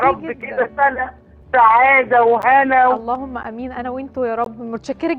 رب كده سنه سعاده وهنا و... اللهم امين انا وانتوا يا رب متشكره